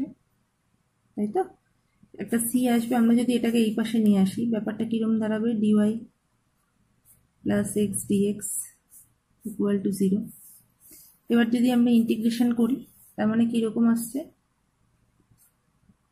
তাই তো একটা সি আসবে আমরা যদি এটাকে এই পাশে নিয়ে আসি ব্যাপারটা কীরকম দাঁড়াবে dy plus x dx equal to zero এবার যদি আমরা ইন্টিগ্রেশন করি তার মানে কীরকম আসছে